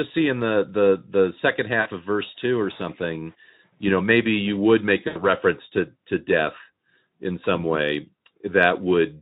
just see in the the the second half of verse two or something you know maybe you would make reference to to death in some mm-hmm. way that would